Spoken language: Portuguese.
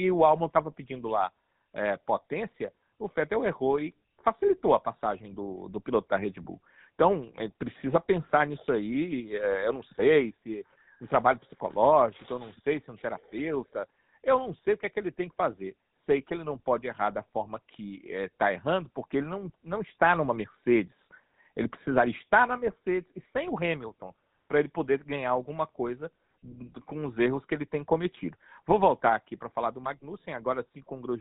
o Albon estava pedindo lá é, potência, o Vettel errou e facilitou a passagem do, do piloto da Red Bull. Então, eh, precisa pensar nisso aí. Eh, eu não sei se um trabalho psicológico, eu não sei se é um terapeuta, eu não sei o que é que ele tem que fazer. Sei que ele não pode errar da forma que está eh, é, errando, porque ele não, não está numa Mercedes. Ele precisaria estar na Mercedes e sem o Hamilton para ele poder ganhar alguma coisa com os erros que ele tem cometido. Vou voltar aqui para falar do Magnussen, agora sim com o